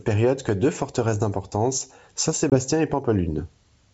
période que deux forteresses d'importance, Saint-Sébastien et Pampelune.